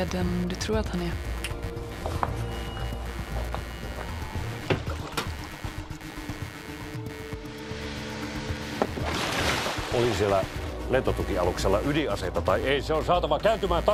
den du tror att han är? Oli siellä lentotukialuksella ydinaseita tai ei, se on saatava kääntymään